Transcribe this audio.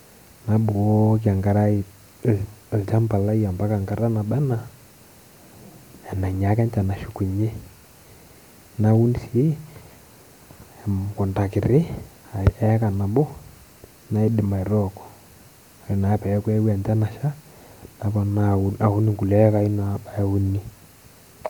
nabukoki enkare ai ilchamba lai ampaka enkata naba enaa enainyaaka enchan ashukunye. Naun si, emukunda kiti, eeka nabo, naidim aitooko. Ore naa peku ewuo enchan asha, naponaa aun inkulie ekai nabaya uni.